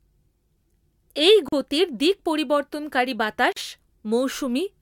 এই গতির দিক পরিবর্তনকারী বাতাস মৌসুমী